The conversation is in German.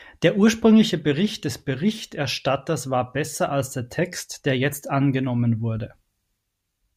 Der ursprüngliche Bericht des Berichterstatters war besser als der Text, der jetzt angenommen wurde.